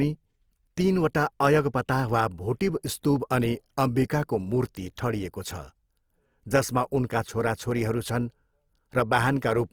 तिनवटा अयगपता वा भोटिभ स्तूप अनि अम्बिकाको मूर्ति ठडिएको छ, जसमा उनका छोराछोरीहरू छन् र वाहनका